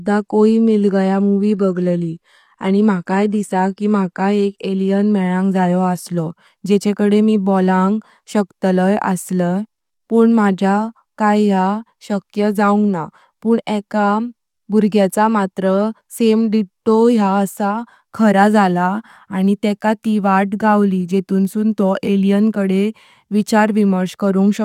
एकदा कोई मिल गया मुवी बागलिली आनी माकै दीसां की माकै एक एलियन मेलांग जायो असलो जेचेकडे मी बोलांग शकतलाय असला पण माजा काय या शक्या जाऊंग न्हा। पण एका भुर्ग्याचा मात्र सेम डिट्टो या अस्सा खरा झाला आनी तेका ती वाट गावली जेतुंसून तोह अल्लियन कडे विचार विमर्श करूंग